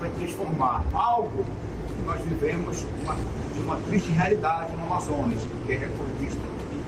vai transformar algo que nós vivemos uma, de uma triste realidade no Amazonas, que é recordista